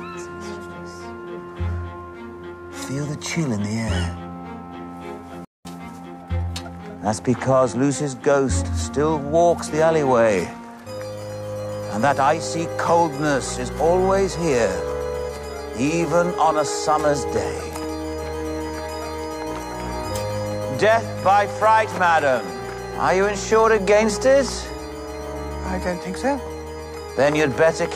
Feel the chill in the air. That's because Lucy's ghost still walks the alleyway. And that icy coldness is always here, even on a summer's day. Death by fright, madam. Are you insured against it? I don't think so. Then you'd better